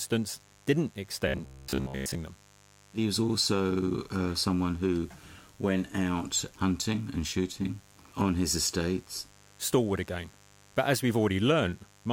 instance, didn't extend to not eating them. He was also uh, someone who went out hunting and shooting on his estates. Stallwood again. But as we've already learnt,